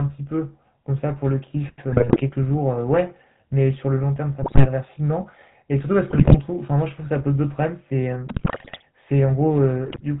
petit peu, comme ça, pour le kiff, euh, quelques jours, euh, ouais, mais sur le long terme, de façon irréversible, non. Et surtout parce que je- on trouve, enfin, moi, je trouve que ça pose deux problèmes, c'est euh, C'est en gros, euh, du